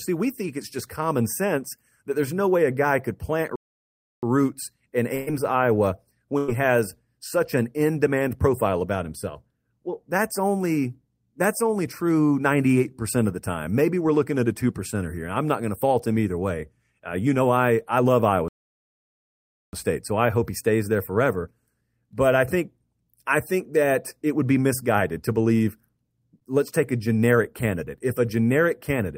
See, we think it's just common sense that there's no way a guy could plant roots in Ames, Iowa when he has such an in-demand profile about himself. Well, that's only that's only true 98% of the time. Maybe we're looking at a 2%er here, and I'm not going to fault him either way. Uh, you know, I, I love Iowa State, so I hope he stays there forever. But I think I think that it would be misguided to believe, let's take a generic candidate. If a generic candidate,